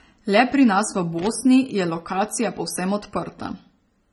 Le pri nas v Bosni je lokacija povsem odprta.